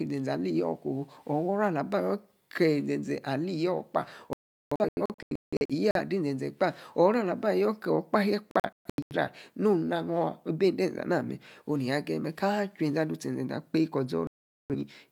quis aka guiya, alaba yoor oro ababa your aki fro alaba ora hzenze aniyo kofu, your Kinzeze aniyo kpa, alaba your ki 'nzenze alayiyoor kpa, ore alaba yoor akinzeza Your adin zeze kpa, Koor kpahe kpa oro jira celab your nonu na ngor ibuji endenzana me', onn heyi agaye me, kaa cherenze adu Asi enze taa, kpe koorzoro kee